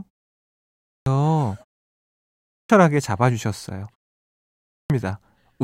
가요. 친절하게 잡아주셨어요. 심쿵했습니다.